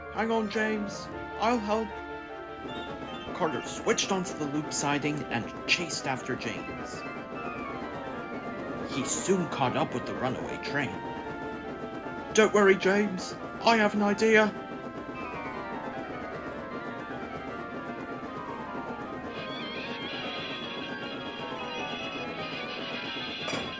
Hang on, James. I'll help. Carter switched onto the loop siding and chased after James. He soon caught up with the runaway train. Don't worry, James. I have an idea.